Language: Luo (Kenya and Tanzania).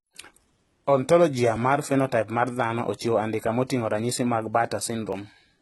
Ontologia mar phenotype mag dhano ochiwo andika moting`o ranyisi mag Bartter syndrome.